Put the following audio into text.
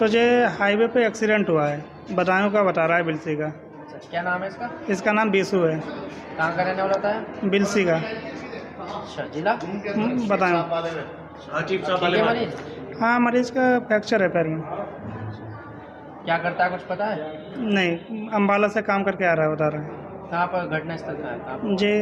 तो जे हाईवे पे एक्सीडेंट हुआ है बदायूं का बता रहा है बिलसी का अच्छा, क्या नाम है इसका इसका नाम बीसू है कहाँ का रहने वाला था है? बिलसी का अच्छा जिला हम्म, बताएं हाँ मरीज का फ्रैक्चर है पैर में क्या करता है कुछ पता है नहीं अम्बाला से काम करके आ रहा है बता रहा है वही घटना स्थल